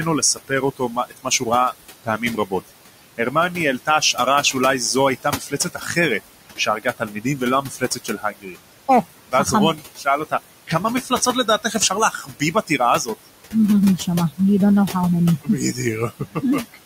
לספר אותו את מה שהוא ראה פעמים רבות. הרמני העלתה השערה שאולי זו הייתה מפלצת אחרת שהרגה תלמידים ולא המפלצת של הגרין. או, oh, ואז חכם. רון שאל אותה, כמה מפלצות לדעתך אפשר להחביא בטירה הזאת? Mm-hmm, נשמה, you don't know how many. בדיוק.